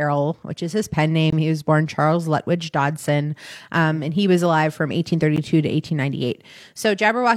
Carroll, which is his pen name. He was born Charles Lutwidge Dodgson, um, and he was alive from 1832 to 1898. So, Jabberwocky